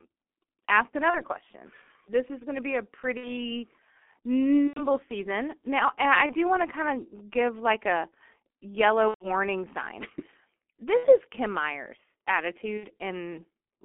ask another question. This is going to be a pretty nimble season. Now, and I do want to kind of give like a yellow warning sign. this is Kim Meyers' attitude and